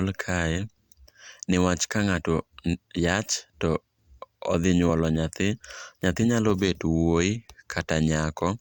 kae niwach ka ng'ato yach to odhi nyuolo nyathi. Nyathi nyalo bet wuoyi kata nyako.